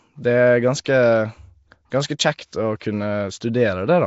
Det er ganske ganske kjekt å kunne studere det,